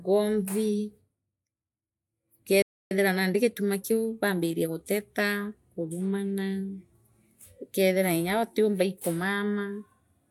ugomvi ukeethira nandi gituma kiu baambirie gutota kurumana ukethira nya utiumba ii kumama